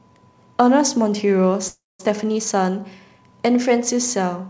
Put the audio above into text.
Ernest Monteiro Stefanie Sun and Francis Seow